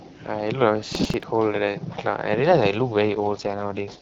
I look like shit hole like that cannot I realise I look very old sia nowadays